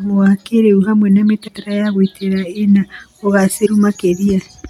thumu wa kĩrĩu, hamwe na mĩtaratara ya gũitĩrĩria ĩna ũgacĩru makĩria.